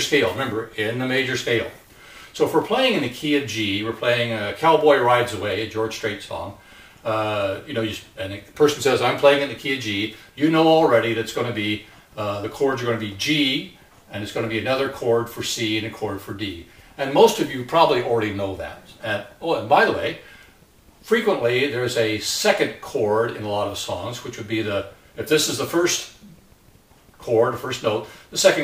scale. Remember, in the major scale. So if we're playing in the key of G, we're playing a uh, Cowboy Rides Away, a George Strait song, uh, you know, you, and the person says, I'm playing in the key of G, you know already that's going to be uh, the chords are going to be G, and it's going to be another chord for C and a chord for D. And most of you probably already know that. And, oh, and by the way, frequently there's a second chord in a lot of songs, which would be the, if this is the first chord, the first note, the second